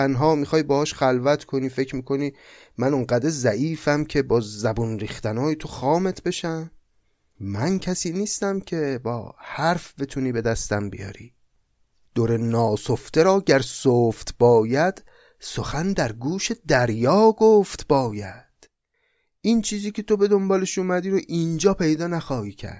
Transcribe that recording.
تنها میخوای باهاش خلوت کنی فکر میکنی من اونقدر ضعیفم که با زبون ریختنهای تو خامت بشم من کسی نیستم که با حرف بتونی به دستم بیاری دور ناسفته را گر سفت باید سخن در گوش دریا گفت باید این چیزی که تو به دنبالش اومدی رو اینجا پیدا نخواهی کرد